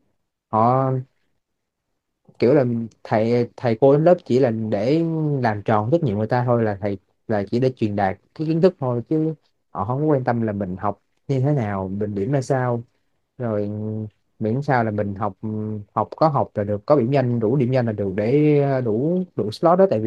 họ kiểu là thầy thầy cô đến lớp chỉ là để làm tròn trách nhiệm người ta thôi là thầy là chỉ để truyền đạt cái kiến thức thôi chứ họ không có quan tâm là mình học như thế nào mình điểm ra sao rồi miễn sao là mình học học có học là được có điểm danh đủ điểm danh là được để đủ đủ slot đó tại vì